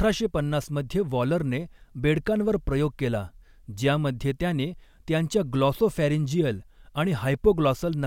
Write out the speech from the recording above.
अठराशे पन्नास मध्ये वॉलरने बेडकांवर प्रयोग केला ज्यामध्ये त्याने त्यांच्या ग्लॉसोफॅरिंजियल आणि हायपोग्लॉसल